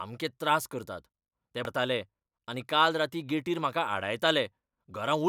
सामकें त्रास करतात. ते मारताले आनी काल रातीं गेटीर म्हाका आडायताले, घरा